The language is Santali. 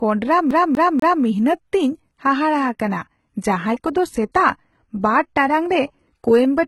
ᱠᱚᱰᱨᱟ ᱢᱤᱱᱦᱟᱹᱛ ᱛᱮᱧ ᱦᱟᱦᱟᱲᱟ ᱟᱠᱟᱱᱟ ᱡᱟᱦᱟᱭ ᱠᱚᱫᱚ ᱥᱮᱛᱟᱜ ᱒ ᱴᱟᱲᱟᱝ ᱨᱮ ᱠᱳᱭᱟᱢᱵᱮᱫᱩ